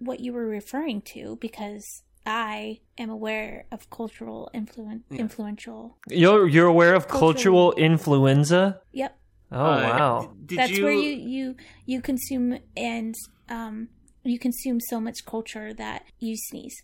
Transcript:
what you were referring to because I am aware of cultural influen- yeah. influential. You're you're aware of cultural, cultural influenza? Yep. Oh uh, wow. That's you... where you you you consume and um you consume so much culture that you sneeze.